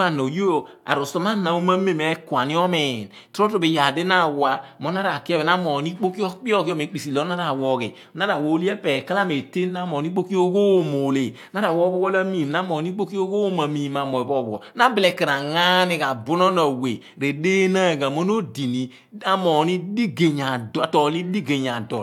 ana oye arusuma ana oomo ameme kua ni omin rorobo iyaar di na wa mo na ra ki ephen na moogh ikpoki okpe ogheom ekpisi dina wa ogni na ra wa ohle epear ghalamo eten na moogh ni ikpoki oghoombohle na awa opughol amine na amoogh ni ikpoki oghoom amim ameun pho opughol na abie ken r ange aan bunon awe redeenaan ghan ni mo na moogh ni digey adol